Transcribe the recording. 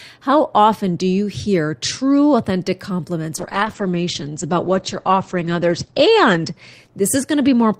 How often do you hear true, authentic compliments or affirmations about what you're offering others? And this is going to be more